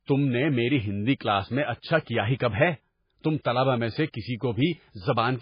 تم نے میری ہندی کلاس میں اچھا کیا ہی کب ہے؟ تم طلبہ میں سے کسی کو بھی زبان